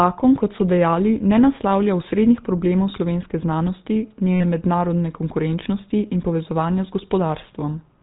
Zakon, kot so dejali, ne naslavlja osrednjih problemov slovenske znanosti, njene mednarodne konkurenčnosti in povezovanja z gospodarstvom.